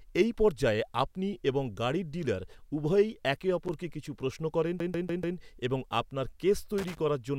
এই পর্যায়ে, আপনি এবং গাড়ির ডিলার উভয়ই একে অপরকে কিছু প্রশ্ন করেন এবং আপনার কেস তৈরি করার জন্য